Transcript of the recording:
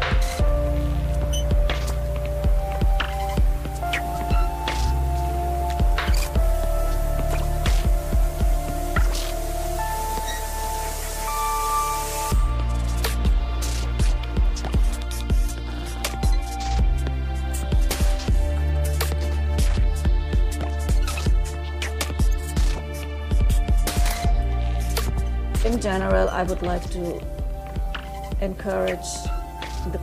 general, I would like to encourage the